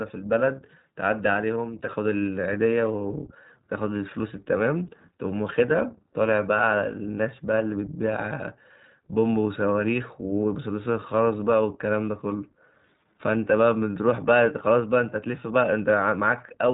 في البلد تعدي عليهم تاخد العيديه وتاخد الفلوس التمام تقوم واخدها طالع بقى على الناس بقى اللي بتبيع بومب وصواريخ ومسدسات الخرز بقى والكلام ده كله فانت بقى بتروح بقى خلاص بقى انت تلف بقى انت ع- معاك